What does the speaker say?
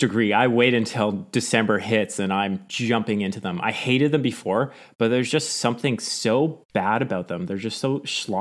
degree. I wait until December hits and I'm jumping into them. I hated them before, but there's just something so bad about them. They're just so schlocky